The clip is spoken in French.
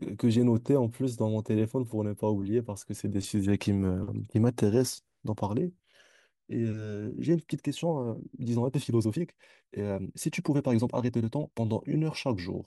euh, que j'ai notées en plus dans mon téléphone pour ne pas oublier parce que c'est des sujets qui me, qui m'intéressent d'en parler. Et euh, j'ai une petite question, euh, disons, un peu philosophique. Et, euh, si tu pouvais, par exemple, arrêter le temps pendant une heure chaque jour,